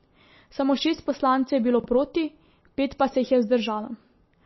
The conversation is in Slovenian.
Samo šest poslancev je bilo proti, pet pa se jih je vzdržalo.